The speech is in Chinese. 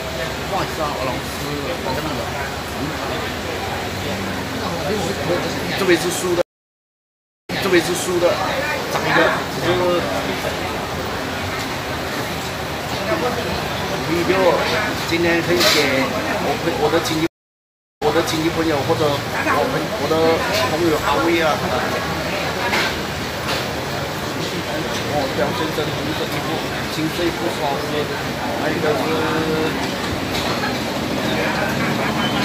有，特是酥的，长一个，就是米粉。今天很鲜。亲戚朋友或者我们我的朋友阿威啊，哦，表现真的很辛苦，薪水不错，还有个是。